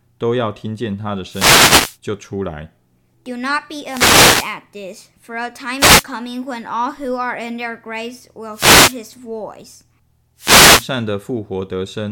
都要听见他的声音，就出来。Do not be amazed at this, for a time is coming when all who are in their graves will hear his voice. 行善的复活得生，